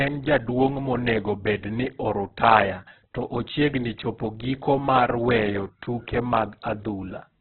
en jaduong' monego bed ni orutaya to ochiegni chopo giko mar weyo tuke mag adhula.